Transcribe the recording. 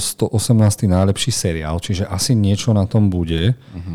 118. najlepší seriál, čiže asi niečo na tom bude. Uh-huh.